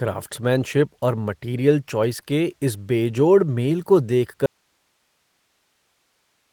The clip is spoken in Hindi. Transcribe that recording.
क्राफ़्ट्समैनशिप और मटीरियल चॉइस के इस बेजोड़ मेल को देखकर चौंधिया